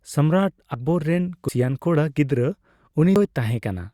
ᱥᱚᱢᱨᱟᱴ ᱟᱠᱵᱚᱨ ᱨᱮᱱ ᱠᱩᱥᱤᱭᱟᱱ ᱠᱚᱲᱟ ᱜᱤᱫᱽᱨᱟᱹ ᱩᱱᱤᱫᱚᱭ ᱛᱟᱦᱮᱸ ᱠᱟᱱᱟ ᱾